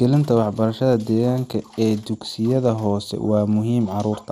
Wacyigelinta waxbarashada deegaanka ee dugsiyada hoose waa muhiim carruurta.